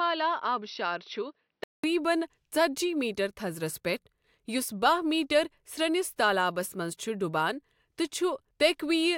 آبشار چھُ تقریباً ژتجی میٹر تھزرَس پٮ۪ٹھ، یُس باہ میٹر سرٛنِس تالابَس منٛز چھُ ڈُبان تہٕ چھُ تیکوئ